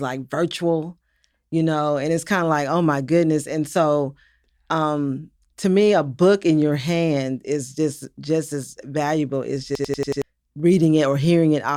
like virtual, you know, and it's kind of like oh my goodness. And so, um, to me, a book in your hand is just just as valuable as reading it or hearing it